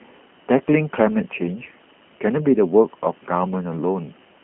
tackling climate change cannot be the work of government alone